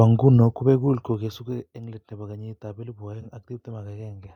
nguno kupekul kokesugei eng let nebo konyit ab elpu oeng ak tiptem ak akenge